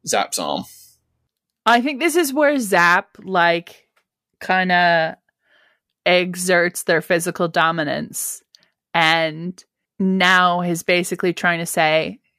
Zap's arm. I think this is where Zap like kind of exerts their physical dominance and now is basically trying to say